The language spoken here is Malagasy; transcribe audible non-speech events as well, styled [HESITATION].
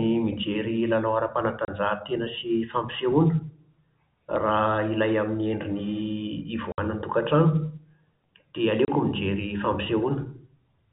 mijery lalao ara-panatanjahantena sy fampisehoana, raha ilay amin'ny [HESITATION] endriny [HESITATION] ivoahana ny tokantrano, dia aleoko mijery fampisehoana.